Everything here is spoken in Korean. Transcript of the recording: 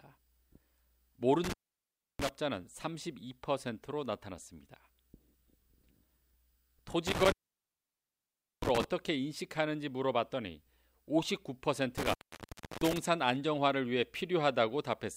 모른다고 응답자는 32%로 나타났습니다. 토지거래 어떻게 인식하는지 물어봤더니 59%가 부동산 안정화를 위해 필요하다고